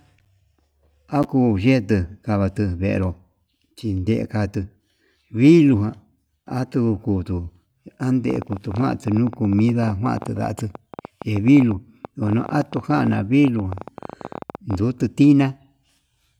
kuu yetu ndatu venró chinde katuu, viluu ján atuu ngutu ande kutu nguate ande nuu comida kuante ndatuu he viluu ono kana viluu, ndutu tiná.